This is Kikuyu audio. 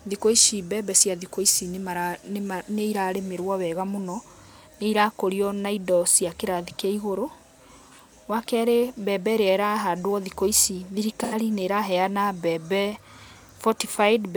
Thikũ ici mbembe cia thikũ ici nĩirarĩmĩrwo wega mũno, nĩ irakũrio na indo cia kĩrathi kĩa igũrũ. Wa keerĩ mbembe ĩrĩa ĩrahandwo thikũ ici thirikari nĩ ĩraheeana mbembe fortified,